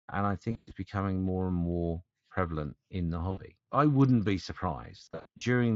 and I think it's becoming more and more prevalent in the hobby. I wouldn't be surprised that during